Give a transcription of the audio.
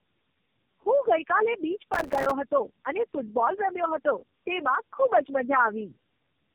હું ગઈકાલે બીચ પર ગયો હતો અને ફૂટબોલ રમ્યો હતો. તેમાં ખુબ જ મજા આવી.